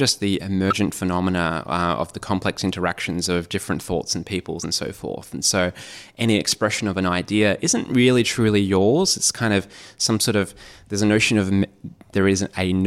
just the emergent phenomena uh, of the complex interactions of different thoughts and peoples and so forth. And so any expression of an idea isn't really truly yours. It's kind of some sort of, there's a notion of, there is a